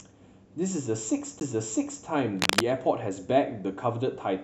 this is the sixth time the airport has bagged the coveted